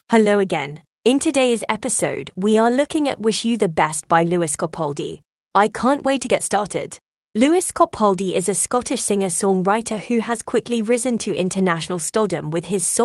Hello again. In today's episode, we are looking at Wish You the Best by Lewis Capaldi. I can't wait to get started. Lewis Capaldi is a Scottish singer songwriter who has quickly risen to international stardom with his